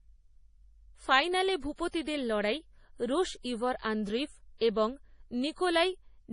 ফাইনালে ভূপতিদের লড়াই রুশ ইভর আন্দ্রিভ এবং নিকোলাই